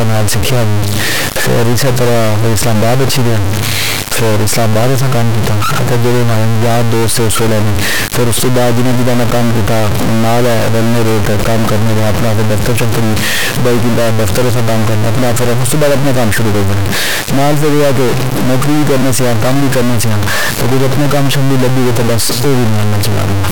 نال سکھیا وی ۔فر اسہ طرع فر اسلام آباد اچھی رے آ ،فر اسلام آباد اسا کم کیتا ۔اتھہ جیڑے اسا نے یار دوست سے اس ویلہ نے ۔فر استو بعد جنا جنا ناکم کیتا او نال رلنے رے تہ کم کرنے رے اپنا ،فر دفتر شفتر وی بائی کندا ،دفتر اسا دام کرنے۔ استو بعد فر اپنے کم شروع کری شوڑے ،نال فر اے آ کہ نوکری وی کرنے سیا کم وی کرنے سیا ،تہ کج اپنے کم شم وی لبی گئے تہ او وی نال چلانے آ۔